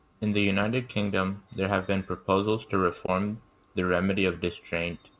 In the United Kingdom, there have been proposals to reform the remedy of distraint.